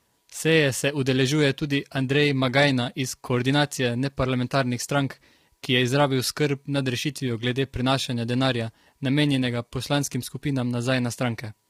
Seje se udeležuje tudi Andrej Magajna iz Koordinacije neparlamentarnih strank, ki je izrazil skrb nad rešitvijo glede prenašanja denarja, namenjenega poslanskim skupinam, nazaj na stranke.